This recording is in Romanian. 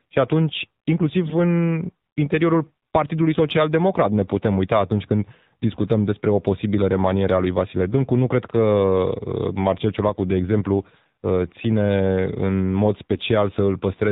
Și atunci, inclusiv în interiorul Partidului Social Democrat ne putem uita atunci când discutăm despre o posibilă remaniere a lui Vasile Dâncu. Nu cred că uh, Marcel Ciolacu, de exemplu, uh, ține în mod special să îl păstreze